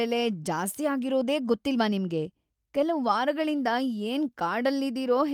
ಬೆಲೆ ಜಾಸ್ತಿಯಾಗಿರೋದೇ ಗೊತ್ತಿಲ್ವಾ ನಿಮ್ಗೆ? ಕೆಲ್ವ್‌ ವಾರಗಳಿಂದ ಏನ್‌ ಕಾಡಲ್ಲಿದೀರೋ